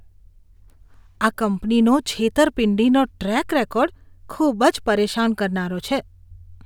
આ કંપનીનો છેતરપિંડીનો ટ્રેક રેકોર્ડ ખૂબ જ પરેશાન કરનારો છે.